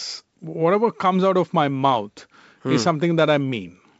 whatever comes out of my mouth hmm. is something that i mean